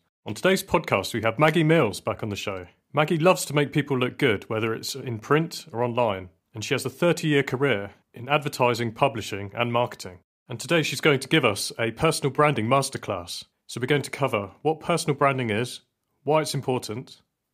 On today's podcast, we have Maggie Mills back on the show. Maggie loves to make people look good, whether it's in print or online, and she has a 30 year career in advertising, publishing, and marketing. And today she's going to give us a personal branding masterclass. So we're going to cover what personal branding is, why it's important,